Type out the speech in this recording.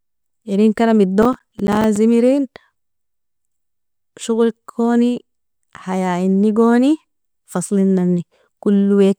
inin karamido لازم irin shoglkoni hayaini goni faslinnani. Koloweka